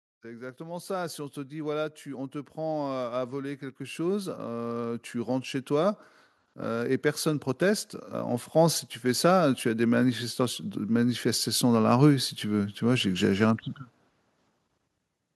C'est exactement ça. Si on te dit, voilà, tu, on te prend euh, à, voler quelque chose, euh, tu rentres chez toi euh, et personne proteste. Euh, En France, si tu fais ça, tu as des manifestations, manifestations dans la rue, si tu veux. Tu vois, j'exagère un petit peu.